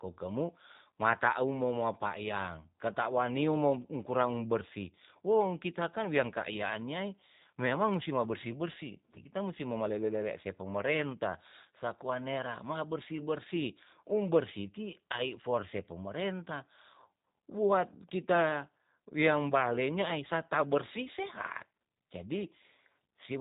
kemu `mata um mo mapakyang ketak wani mo kurang bersi wong kita kan wean ka a nyaai memang musi ma bersi bersi ti kita musi mo ma lele lele se pemerenta saku wa nera ma bersi um bersi ti ae for se pemerinta wuat kita wia bale nyaai sarta bersih sehat jadi siwe